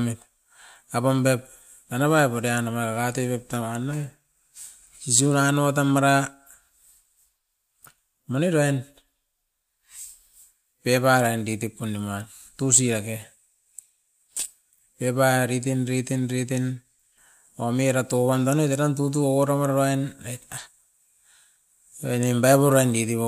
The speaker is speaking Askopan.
Apam bep anaba pureian ama kakate bip tamana, sisiu rano tam mara mani uruain pepa urain ritip pun nima tuosi ake, pepa ritin ritin ritin omi rato wandanai deran tutu owara warorain oit. Eva nimpai purain giti